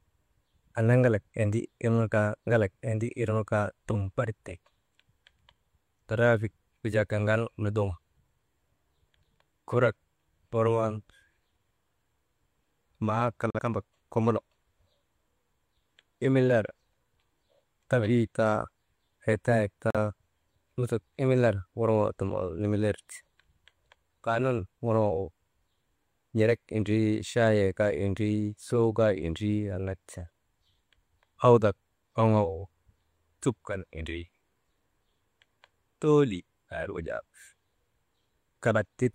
anaŋ ŋalak endi irnu kaa ŋalak endi, irnu kaa dum barik tek daraabik gujaa gaŋgaŋ nudum, kurak worŋoonu maa kalak kambak komolok. Imilar tafi taa, hetaayek taa lutok imilar worŋogu dum nimiler ti, kaanun worŋogu n̰erek indri, chaayee kaa indrii, suu kaa indrii anak ti, awdak orŋogu tub kan indrii, tooli aa irgu jaa kalak ti